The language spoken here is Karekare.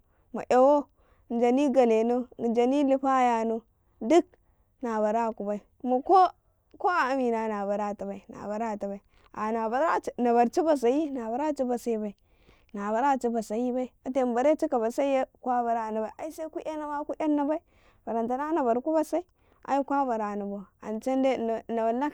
ma yawau, najani gale no na jani lifaya no na bara ku bai kuma ko a amina na barata bai, na bara ta bai ah nabari nabarci basai nabara ta bai ah nabarci basai bai ote na bareci basaiye kwa barana bai ai sai ku enama ku yan bai barantana nabarku basai ai kwa barana bai ancai dai inau na wai naka